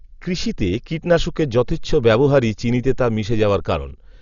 কৃষিতে কীটনাশকের যথেচ্ছ ব্যবহারই চিনিতে তা মিশে যাওয়ার কারণ